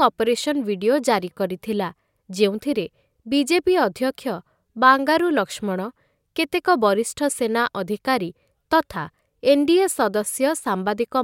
Operation video ଜାରି କରିଥିଲା, ଯେଉଁଥିରେ ବିଜେପି ଅଧ୍ୟକ୍ଷ ବାଙ୍ଗାରୁ ଲକ୍ଷ୍ମଣ, କେତେକ ବରିଷ୍ଠ ସେନା ଅଧିକାରୀ ତଥା ଏନ୍‌.ଡି.ଏ. ସଦସ୍ୟ